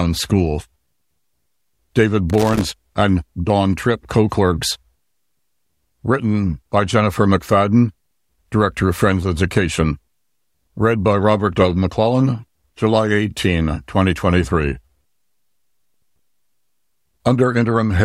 School. David Bournes and Don Tripp co clerks. Written by Jennifer McFadden, Director of Friends Education. Read by Robert W. McClellan, July 18, 2023 under interim head